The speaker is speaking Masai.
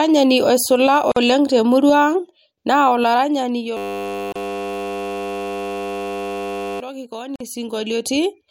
olaranyani oisula oleng temurua ang naa olaranyani loigeroki koon isinkolioti